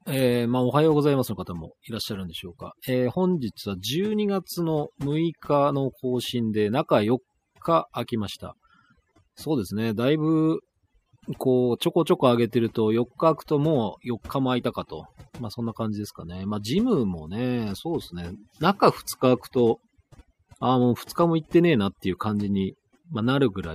えー、まあ、おはようございますの方もいらっしゃるんでしょうか。えー、本日は12月の6日の更新で、中4日空きました。そうですね、だいぶ、こう、ちょこちょこ上げてると、4日空くともう4日も空いたかと。まあ、そんな感じですかね。まあ、ジムもね、そうですね、中2日空くと、ああ、もう2日も行ってねえなっていう感じに、まあ、なるぐら